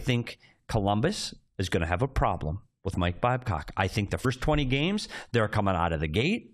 think Columbus is going to have a problem with Mike Babcock. I think the first 20 games, they're coming out of the gate